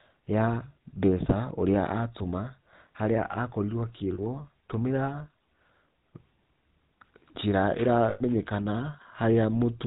ya mbeca ũria atũma, harĩa akorirwo akĩrwo, tũmĩra njĩra ĩramenyekana, harĩa mũtũmia